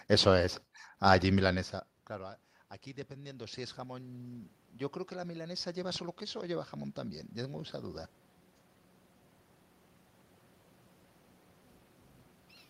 Eso es. Allí milanesa. Claro, a- aquí dependiendo si es jamón... Yo creo que la milanesa lleva solo queso o lleva jamón también. Tengo esa duda.